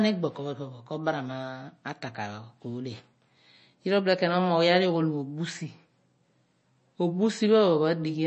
igbokoor pho ipe pho ku obaram ataka bu ko ohle yira obile ken omoogh oyaar di oghol uduon mo obusi ubusi pho ophon adighi